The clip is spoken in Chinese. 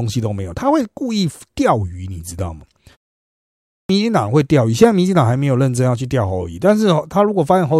西都没有。他会故意钓鱼，你知道吗？民进党会钓鱼。现在民进党还没有认真要去钓后羿，但是他如果发现后